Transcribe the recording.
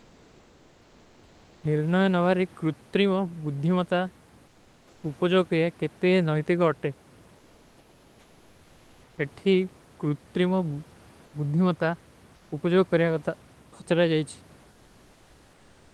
ନିର୍ଣା ନଵାରେ କୃତ୍ରୀ ମାଂ ବୁଦ୍ଧିମତା ଉପଜଵ କରିଯା କେତେ ନଯତିକ ଅଟେ।